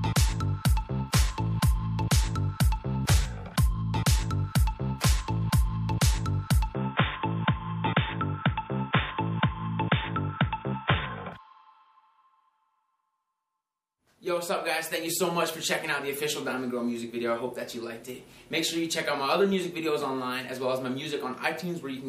Yo, what's up guys? Thank you so much for checking out the official Diamond Girl music video. I hope that you liked it. Make sure you check out my other music videos online as well as my music on iTunes where you can